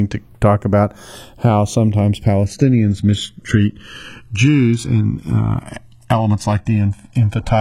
to talk about how sometimes Palestinians mistreat Jews and uh, elements like the intifadas